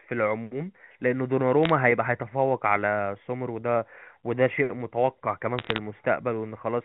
في العموم لأن دوناروما هيبقى هيتفوق على سومر وده وده شيء متوقع كمان في المستقبل وإن خلاص